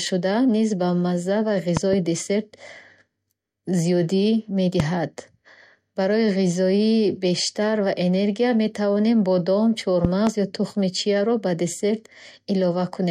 низ ба мазза ва ғизоии десерт зиёдӣ медиҳад. Барои ғизоии бештар ва энергия, метавонем бодом, чормағз ё тухми чияро ба десерт илова кунем.